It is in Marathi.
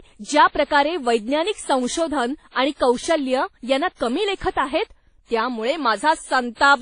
ज्या प्रकारे वैज्ञानिक संशोधन आणि कौशल्य यांना कमी लेखत आहेत त्यामुळे माझा संताप